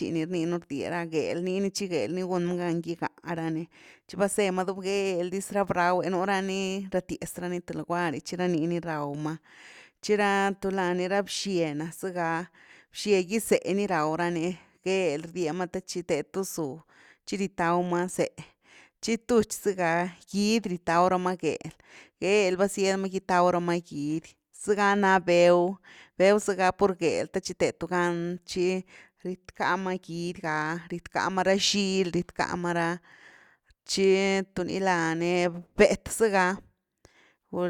ni rni nu rdye ra gel niini tchi gél ni gun ma gan gigá ra ni tchi vasé ma dh’bgel dyz, ra braw’e nu ra ni ratyaz rani th’luguar, tchi ra niini raw ma tchi ra tulá ni ra bxye zega bxye gi zé ni raw rani geel rdye ma te tchi te tu zú, tchi retaw ma zéh, tchi tuch zëga gidy rietaw rama gel, geel vazyed rama gitaw rama ra gidy, zëga na béw, béw zëga pur gel te tchi te tu gan tchi riedckama ra gidy ga, riedckama ra xily rietckama ra, tchi tunii lani béhet zega